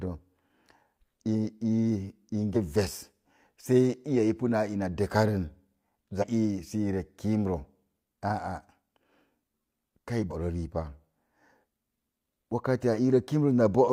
ii en inge ves sei ura pana ina dəkarən sə i rek kii rə aa kai borə rii pa wakati a ii rə na bozum